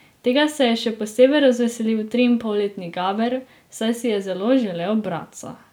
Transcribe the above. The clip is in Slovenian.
Tega se je še posebej razveselil triinpolletni Gaber, saj si je zelo želel bratca.